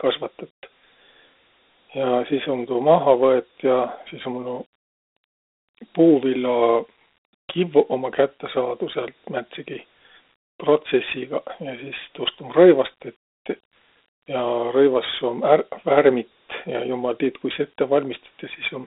kasvatõt. Ja sis um tuu maaha võet ja sis ummaq nuuq puuvullakivvuq ummaq kätte saaduq säält määntsegi protsessigaq. Ja sis tuust um rõivas tett ja rõivas um ärq värmit ja jummal tiid, kuis ettevalmistõt. Ja sis um